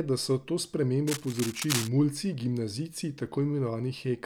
da so to spremembo povzročili mulci, gimnazijci, tako imenovani